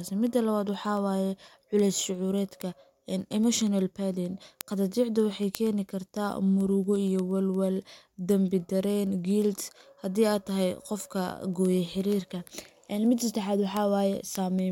midda labaad waxaa waaye culays shucuureed ka een emotional barden qadaadiicda waxay keeni kartaa murugo iyo walwal dambi dareen gilt haddii aad tahay qofka guriga xiriirka .midii saddexaad waxa weeye saameyn